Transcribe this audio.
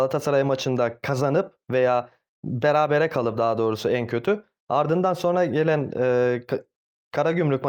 Galatasaray maçında kazanıp veya berabere kalıp daha doğrusu en kötü. Ardından sonra gelen e, Karagümrük